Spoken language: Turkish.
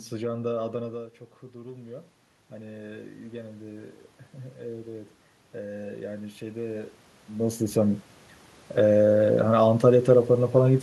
sıcağında Adana'da çok durulmuyor. Hani genelde evet evet E, yani şeyde nasıl desem Ee, hani Antalya taraflarına falan gittim